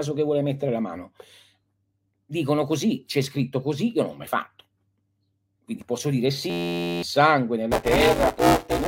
che vuole mettere la mano. Dicono così, c'è scritto così, io non l'ho mai fatto. Quindi posso dire sì, sangue nella terra porta